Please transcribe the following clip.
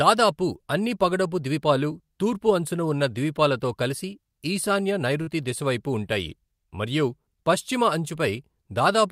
దాదాపు అన్ని పగడపు ద్వీపాలు తూర్పు అంచున ఉన్న ద్వీపాలతో కలిసి ఈశాన్య నైరుతి దిశవైపు ఉంటాయి మరియు పశ్చిమ అంచుపై దాదాపుగా